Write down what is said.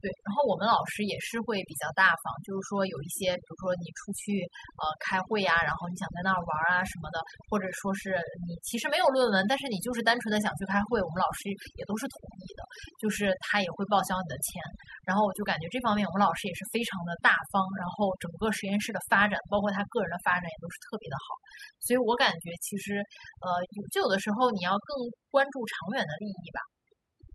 对，然后我们老师也是会比较大方，就是说有一些，比如说你出去呃开会呀、然后你想在那儿玩儿啊什么的，或者说是你其实没有论文，但是你就是单纯的想去开会，我们老师也都是同意的，就是他也会报销你的钱。然后我就感觉这方面我们老师也是非常的大方，然后整个实验室的发展，包括他个人的发展也都是特别的好，所以我感觉其实呃有就有的时候你要更关注长远的利益吧。